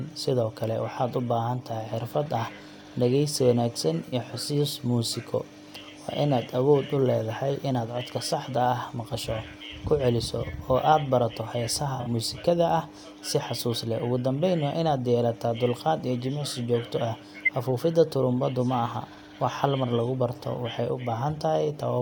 . Sidokale waxaad u bahan tahay xirfada dhageysi wanaagsan iyo xusiis musiiko ,waa inaad awood u leedahay inaad coska saxda ah, aad maqasho ,ku celiso oo aad barato heesha musikaha ah si xasuus leh . Ugu dambeyn waa inaad yeelata dulqaad iyo jimicsi joogto ah, afuufidda turumbado ma aha wax hal mar lagu barto ,waxey u bahan tahay